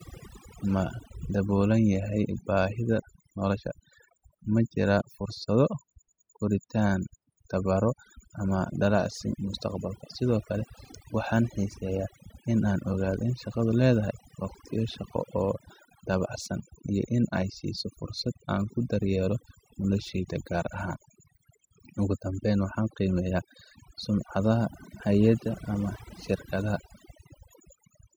ma daboolayaan baahiyaha nolosha? Ma jiraan fursado koritaan, tababarro, ama dallacsiin mustaqbalka? Sidoo kale, waxaan xiisaynayaa in aan ogaado in shaqadu leedahay waqtiyo shaqo oo dabacsan iyo in ay i siiso fursad aan ku daryeelo noloshayda gaarka ah. Ugu dambeyn, waxaan qiimeeyaa sumcadda hay’adda ama shirkadda.